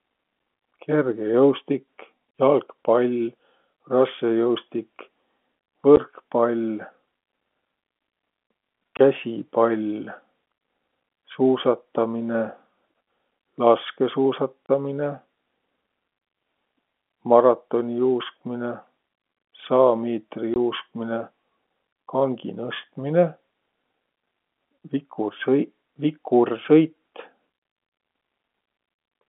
Kergejoustik, jalgpall, rassõjoustik, võrkpall, käsipall, suusataminõ, laskõsuusataminõ, maratonijuuskminõ, saa miitri juuskminõ, kanginõstminõ, vikursõi- vikursõit.